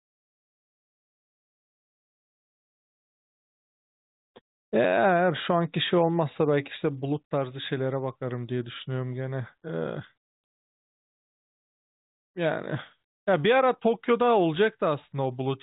eğer şu anki şey olmazsa belki işte bulut tarzı şeylere bakarım diye düşünüyorum gene. Ee, Yani ya bir ara Tokyo'da olacaktı aslında o bulut